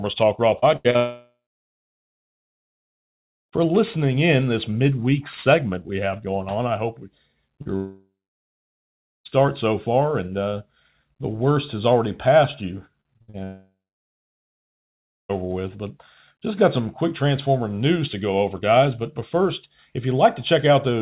Talk Raw podcast listening in this midweek segment we have going on. I hope we, your start so far, and uh, the worst has already passed you. And over with. But just got some quick Transformer news to go over, guys. But, but first, if you'd like to check out the